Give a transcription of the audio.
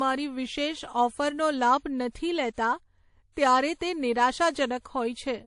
અમારી વિશેષ ઓફરનો લાભ નથી લેતા, ત્યારે તે નિરાશાજનક હોય છે.